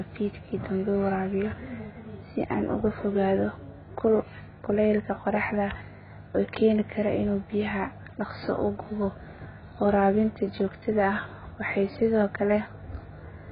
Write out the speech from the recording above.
fiidkii dambe waraabiyo si aan uga fogaado kulka qoraxda oo keeni kara inuu biyaha dhaqso u gubo. Waraabinta joogtada ah waxay sidoo kale